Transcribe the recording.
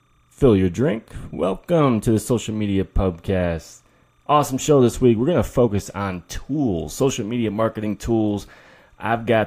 fill your drink. Welcome to the Social Media Pubcast. Awesome show this week. We're going to focus on tools, social media marketing tools. I've got